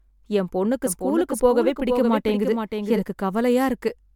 என் பொண்ணுக்கு ஸ்கூலுக்கு போகவே பிடிக்க மாட்டேங்குது. எனக்கு கவலையா இருக்கு.